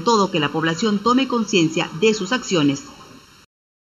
todo que la población tome conciencia de sus acciones